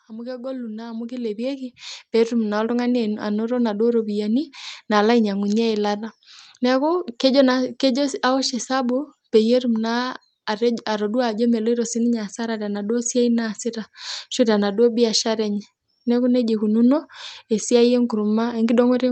kegolu naa amu kilepieki petum naa oltung'ani anoto enaduo ropiani nalo ainyiang'unye eyilata neeku kejo awosh esabu petum naa atodua naa Ajo melo sininye asara tenaduo siai naasita ashu tenaduo biashara enye neeku nejia eikunono esiai enkidongoto